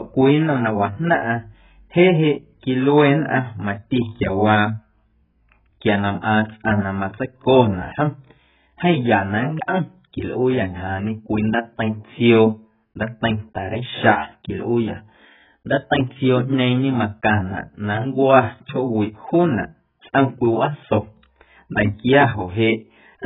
cwii nnom na wajnaⁿꞌa. Jeꞌ jeꞌ quilue nnꞌaⁿ mati quiawaa quia na mꞌaaⁿ tsꞌaⁿ na mastseiconaꞌ jom jeeⁿ na nncꞌom quilꞌuuyâ njaaⁿñe cwii ndaateiⁿ tsioo, ndaateiⁿ ta̱reixa quilꞌuuyâ ndaateiⁿ tsiooꞌñeeⁿñe macaⁿnaꞌ na nncwa chjoowiꞌ juunaꞌ tsꞌom cwii wꞌaaso nda̱nquia joꞌ jeꞌ